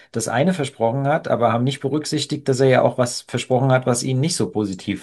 das eine versprochen hat, aber haben nicht berücksichtigt, dass er ja auch was versprochen hat, was ihnen nicht so positiv